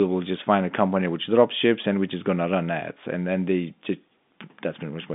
will just find a company which drops ships and which is gonna run ads, and then they just that's pretty much